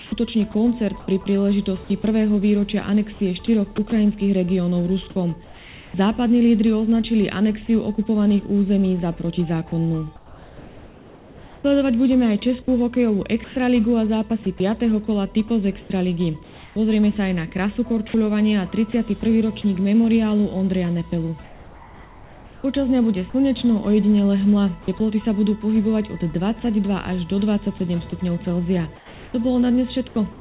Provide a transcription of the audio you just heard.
uskutoční koncert pri príležitosti prvého výročia anexie štyroch ukrajinských regiónov Ruskom. Západní lídry označili anexiu okupovaných území za protizákonnú. Sledovať budeme aj Českú hokejovú extraligu a zápasy 5. kola typo z extraligy. Pozrieme sa aj na krasu korčuľovania a 31. ročník memoriálu Ondreja Nepelu. Počas dňa bude slnečno, ojedinele hmla. Teploty sa budú pohybovať od 22 až do 27 stupňov Celzia. To bolo na dnes všetko.